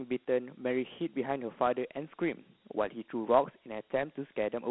bitten Mary hid behind her father and scream while he threw rocks in an attempt to scare them